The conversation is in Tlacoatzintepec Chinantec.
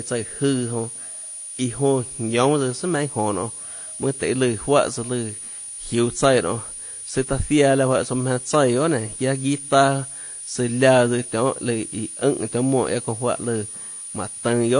tsaíã jøã jonã iã jonã jioúnã søã sùà meinhâ jonå nonê mønâ tøhê lùã juáhã souã lùã jiuå tsaíã nonê søã taã ziaã láhã juáhã tsouã jmaønâ tsaíã guiohà nénå guiaâ guiâ taâ søã laã tsøã tionhâ lùã iã ùnhã tionhâ monè guiaâ çounã juáhã lùã mánhå tønå guiohà